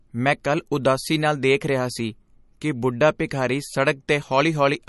ਮੈਂ ਕੱਲ੍ਹ ਉਦਾਸੀ ਨਾਲ ਦੇਖ ਰਿਹਾ ਸੀ ਕਿ ਬੁੱਢਾ ਭਿਖਾਰੀ ਸੜਕ 'ਤੇ ਹੌਲੀ ਹੌਲੀ